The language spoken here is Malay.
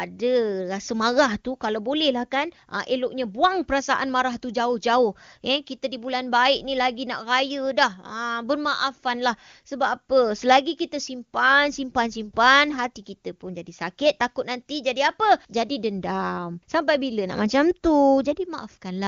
ada rasa marah tu kalau boleh lah kan uh, eloknya buang perasaan marah tu jauh-jauh eh kita di bulan baik ni lagi nak raya dah uh, ah, bermaafan lah sebab apa selagi kita simpan simpan simpan hati kita pun jadi sakit takut nanti jadi apa jadi dendam sampai bila nak macam tu jadi maafkanlah